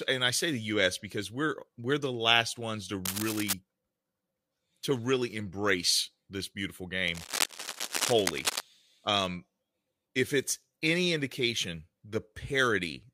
and I say the US because we're we're the last ones to really to really embrace this beautiful game wholly. Um, if it's any indication the parody